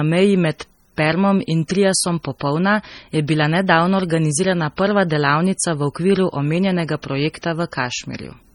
meji med permom in triasom popolna, je bila nedavno organizirana prva delavnica v okviru omenjenega projekta v Kašmirju.